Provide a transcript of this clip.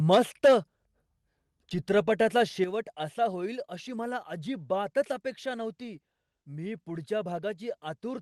मस्त! चित्रपटाचा शेवट असा होईल अशी मला अजिबातच अपेक्षा नव्हती. मी पुढच्या भागाची आतुरतेने